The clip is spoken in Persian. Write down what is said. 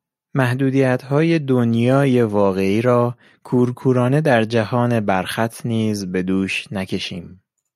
محدودیتهای دنیای واقعی را کورکورانه در جهان برخط نیز به دوش نکشیم